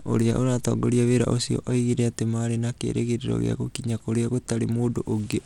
ũrĩa ũratongoria wĩra ũcio oigire atĩ marĩ na kĩĩrĩgĩrĩro gĩa gũkinya kũrĩa gũtarĩ mũndũ ũngĩ